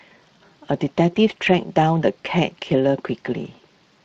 A detective tracked down the cat killer quickly